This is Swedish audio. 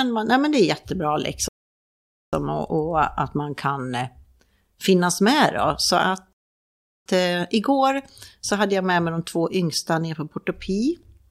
känner man, nej men det är jättebra liksom och, och att man kan eh, finnas med då. Så att eh, igår så hade jag med mig de två yngsta ner på Portopi.